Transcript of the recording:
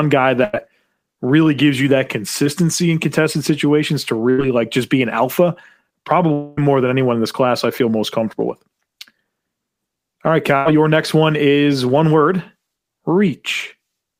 guy that really gives you that consistency in contested situations to really like just be an alpha, probably more than anyone in this class I feel most comfortable with. All right, Kyle, your next one is one word reach.